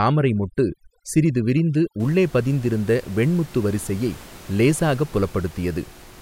தாமரை மொட்டு சிறிது விரிந்து உள்ளே பதித்திருந்த வெண்முத்து வரிசையை இலேசாகப் புலப்படுத்தியது.